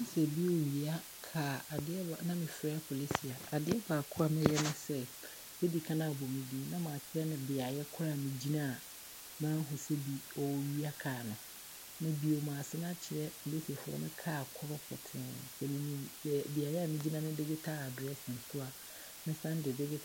sɛ obi ɛɛwia car a, adeɛ na me frɛ polisi a adeɛ baako a mɛyɛ ne sɛ, mɛdi kane aabɔ me dini, na maakyerɛ no beaeɛ korɔ a megyina a maahu sɛ bi ɔɔwia car no, na bio maasan aakyerɛ polisifoɔ no car korɔ pɔtee a sɛ menim, beaeɛ a megyina no digital address nso a, mɛsan de digital